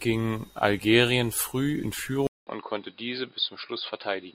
ging Algerien früh in Führung und konnte diese bis zum Schluss verteidigen.